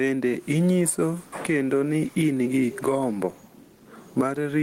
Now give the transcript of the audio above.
Bende, ginyiso kendo ni gin gi gombo mar